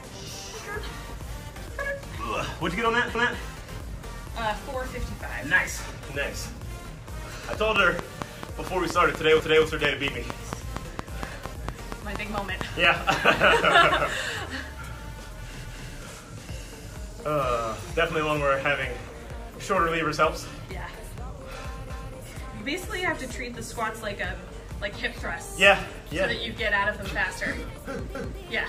What'd you get on that? Uh, 455. Nice, nice. I told her before we started, today was her day to beat me big moment. Yeah. uh, definitely one where having shorter levers helps. Yeah. You basically have to treat the squats like a like hip thrusts. Yeah. Yeah. So that you get out of them faster. Yeah.